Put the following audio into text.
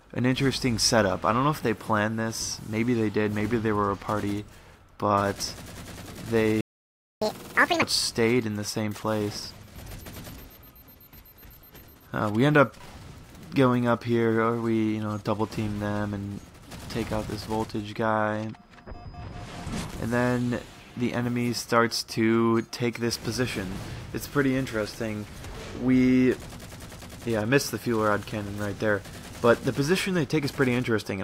an interesting setup. I don't know if they planned this. Maybe they did. Maybe they were a party. But they all pretty much stayed in the same place. Uh, we end up going up here, or we, you know, double team them and take out this voltage guy. And then the enemy starts to take this position. It's pretty interesting. We... Yeah, I missed the fuel rod cannon right there. But the position they take is pretty interesting, and